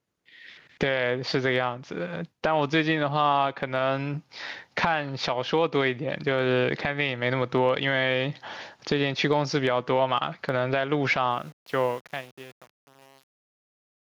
对，是这个样子的但我最近的话，可能看小说多一点，就是看电影没那么多，因为最近去公司比较多嘛，可能在路上就看一些小说会比较方便。